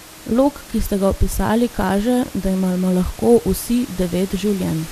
Lok, ki ste ga opisali, kaže, da imamo lahko vsi devet življenj.